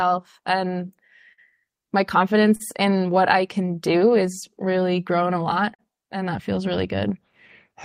myself and my confidence in what I can do is really grown a lot. And that feels really good.